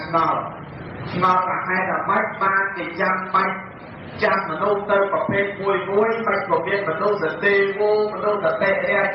ស្នល់សาនល់ប្រហែលដល់បจច់បានជចាំមនុស្សទៅប្រភេទមួយមួយបាច់ប្រភេទមនុស្សទេវមនុស្សតេរា